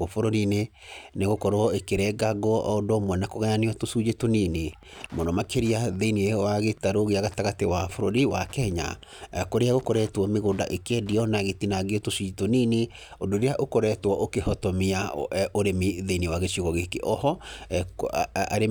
bũrũri-inĩ, nĩ gũkorwo ĩkĩrengangwo o ũndũ ũmwe na kũgayanio tũcunjĩ tũnini. Mũno makĩria thĩiniĩ wa gĩtarũ gĩa gatagatĩ wa bũrũri wa Kenya, kũrĩa gũkoretwo mĩgũnda ĩkĩendio na ĩgĩtinangio tũcunjĩ tũnini, ũndũ ũrĩa ũkoretwo ũkĩhotomia ũrĩmi thĩiniĩ wa gĩcigo gĩkĩ. Oho,